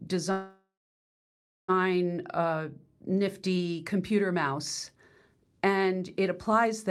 design a nifty computer mouse and it applies